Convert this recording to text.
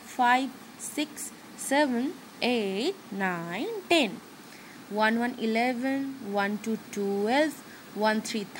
5 6 7 8, 9, 10. 1, 1, 11, 1, 2, 12, 1, 3,